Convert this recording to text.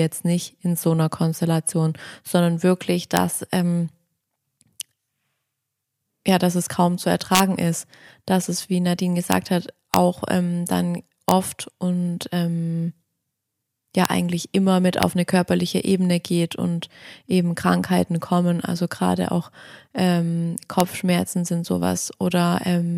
jetzt nicht in so einer Konstellation, sondern wirklich, dass, ähm, ja, dass es kaum zu ertragen ist, dass es, wie Nadine gesagt hat, auch ähm, dann oft und ähm, ja eigentlich immer mit auf eine körperliche Ebene geht und eben Krankheiten kommen, also gerade auch ähm, Kopfschmerzen sind sowas oder ähm,